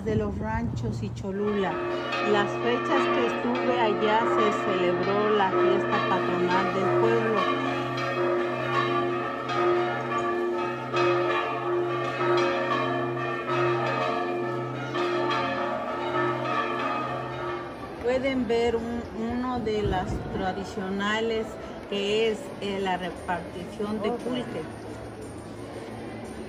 de los Ranchos y Cholula. Las fechas que estuve allá se celebró la fiesta patronal del pueblo pueden ver uno de las tradicionales que es eh, la repartición de pulque.